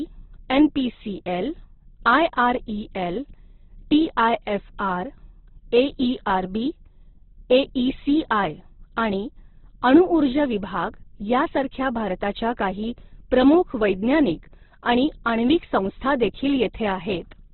NPCL, IREL, TIFR, AERB, AECI आणि अणुऊर्जा विभाग यासारख्या भारताच्या काही प्रमुख वैज्ञानिक आणि आण्विक संस्था देखील येथे आहेत.